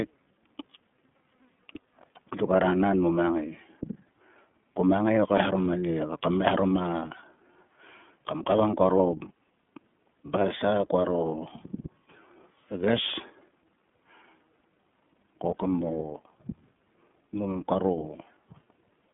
dok kar a nan mo ma ngai. Koma ngai kaeharom ani kam eharom a kam kavang koaro balsa koaro ges. Ko kim koaro. mo kim koaro